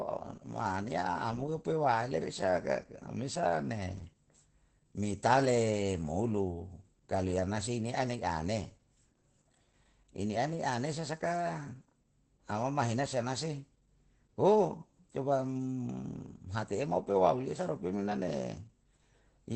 ma'aniya amoi pe wale i sahe kiya kiya misal ne, ni tale moulu kaleanase nei ane anei, linei ane anei sasaka awam mahinae si ana sei? coba hatuemau pe wailisa upe mena ne,